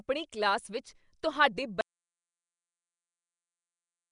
ਆਪਣੀ ਕਲਾਸ ਵਿੱਚ ਤੁਹਾਡੇ ਬੱਚੇ